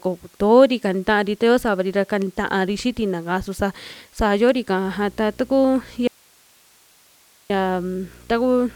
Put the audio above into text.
kokutoori kani taari, ta yoo savari ra kani taari xii tina'ka su saa yorika aja ta taku ya yam taku